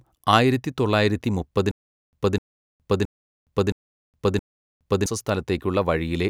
ആയിരത്തി തൊള്ളായിരത്തി മുപ്പതിനും വാസസ്ഥലത്തേക്കുള്ള വഴിയിലെ